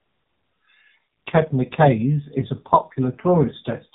Kebnekaise is a popular tourist